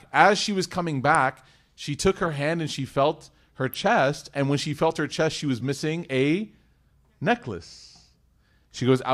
As she was coming back, she took her hand and she felt her chest. And when she felt her chest, she was missing a necklace. She goes, I